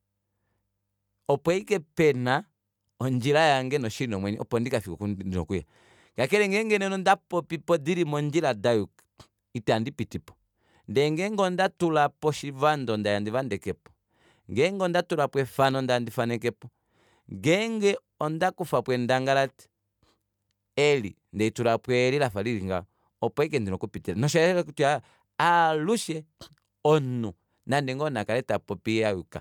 opo aike pena ondjila yange noshili nomwenyo opo ndikafike oku ndina okuya kakele nena ngeenge onda popipo dili mondjila dayuka ita ndipitipo ndee ngenge ondatulapo oshivando ndee handi vandekepo ngeenge ondatulapo efano ndee handi fanekepo ngeenge odakufapo endangalati eli ndee hatulapo eeli lafa lilingaha opo aike ndina okupitila nosha yela kutya aalushe omunhu nande ngoo nande ngoo nakale tapopi yayuka